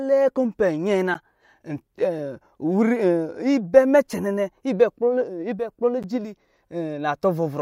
lɛɛ kɔ npɛnyɛɛ na ibɛ mɛ cɛnɛ nɛ ibɛ kplɔ ujivi liyɛ tɔ vrɔ vrɔ